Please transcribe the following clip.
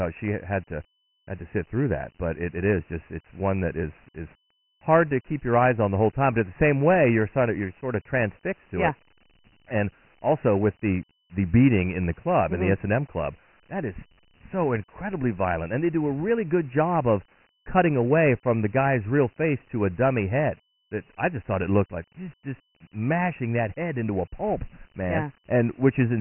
how she had to had to sit through that. But it, it is just it's one that is is hard to keep your eyes on the whole time. But at the same way, you're sort of you're sort of transfixed to yeah. it. And also with the the beating in the club mm-hmm. in the mm-hmm. S and M club, that is so incredibly violent, and they do a really good job of cutting away from the guy's real face to a dummy head that I just thought it looked like just just mashing that head into a pulp, man. Yeah. And which is in